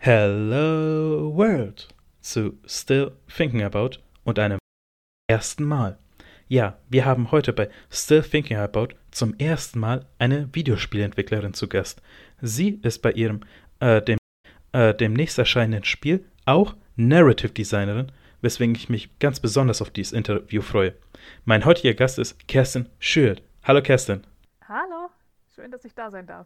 Hello World zu Still Thinking About und einem ersten Mal. Ja, wir haben heute bei Still Thinking About zum ersten Mal eine Videospielentwicklerin zu Gast. Sie ist bei ihrem äh, demnächst erscheinenden Spiel auch Narrative Designerin, weswegen ich mich ganz besonders auf dieses Interview freue. Mein heutiger Gast ist Kerstin Schürt. Hallo Kerstin. Hallo, schön, dass ich da sein darf.